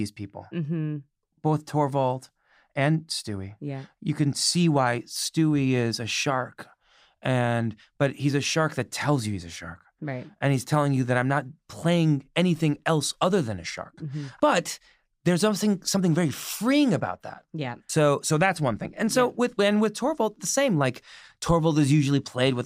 these people, mm-hmm. both Torvald and Stewy. Yeah, you can see why Stewy is a shark, and but he's a shark that tells you he's a shark. Right, and he's telling you that I'm not playing anything else other than a shark. Mm-hmm. But there's something something very freeing about that. Yeah. So so that's one thing. And so yeah. with and with Torvald, the same. Like Torvald is usually played with